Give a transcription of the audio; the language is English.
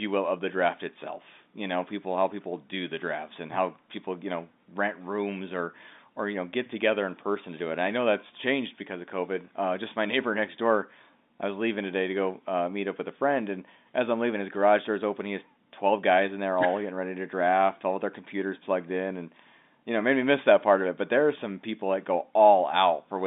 you will, of the draft itself. You know, people how people do the drafts and how people you know rent rooms or or you know get together in person to do it. And I know that's changed because of COVID. Uh, just my neighbor next door. I was leaving today to go uh, meet up with a friend, and as I'm leaving, his garage door is open. He has 12 guys in there, all getting ready to draft, all with their computers plugged in, and you know, made me miss that part of it. But there are some people that go all out for when